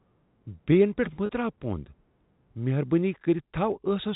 بیٚین پیٹھ مہ تراو پۄند ۔ مہربٲنی كرِتھ تھاو ٲسس